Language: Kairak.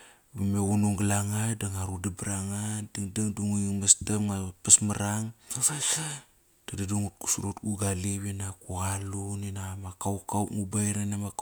Veme qunung go langa da ngua rudam baranga. Dangdang Pas morang ba vasat, dangdang, da ngu kut sra gu galip, inak gu qulun, inak ama kaukau, ngu bair nani ama